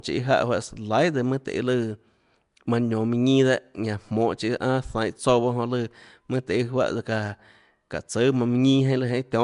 chiê jáhã juáhãs tsøã lùã manã tahà jmonhå chiê jáhã juáhãs laihà tsøã mønâ tøhê lùã manã ionå mønã ñinâ dehâ ñanã jmonhå chiê anâ zainhå tsouã baâ jonã lùã mønâ tøhê júahã tsøã çáå çáhå tsùâ mønã ñinâ lùã jeinhâ